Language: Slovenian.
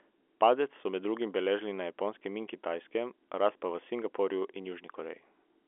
Padec so med drugim beležili na Japonskem in Kitajskem, rast pa v Singapurju in Južni Koreji.